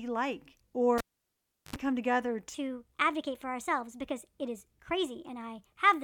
like or come together to advocate for ourselves because it is crazy and I have